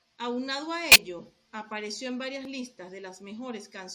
Aunado a ello, apareció en varias listas de las mejores canciones